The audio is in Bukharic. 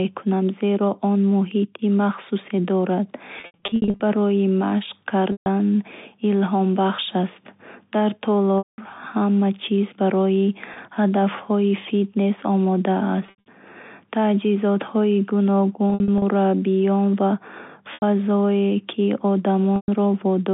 мекунам, зеро он муҳити махсусе дорад, ки барои машқ кардан илҳомбахш аст. Дар толор ҳама чиз барои ҳадафҳои фитнес омода аст. Таҷҳизоти гуногун, мураббиён ва фазое, ки одамро водор